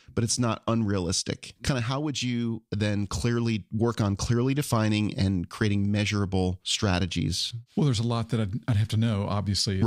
but it's not unrealistic. Kind of how would you then clearly work on clearly defining and creating measurable strategies? Well, there's a lot that I'd, I'd have to know, obviously. It's